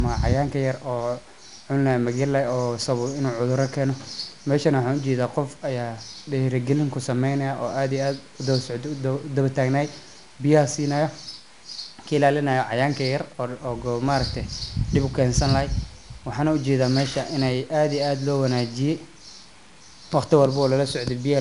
cayayanka yaryar oo cunilahaa ama galilahaa o rabo inu cuthura kenoo meshan ne waxan ujethaa qof aya diri galin kusameyniyaa o add iyo add udawasocde udawatagnaay biyaxaa sinaya kailalinayoo cayayanka yaryar o maaragte dib ukensanlaahy waxana ujetha Mel add iyo add lowanajiye waqti walbo lalasocdee biyaha